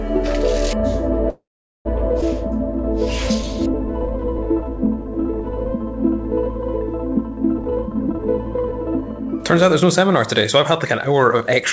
Turns out there's no seminar today, so I've had like an hour of extra